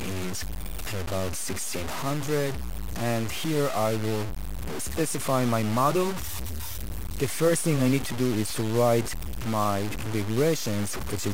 is about 1600. And here I will specify my model. The first thing I need to do is to write my regressions, which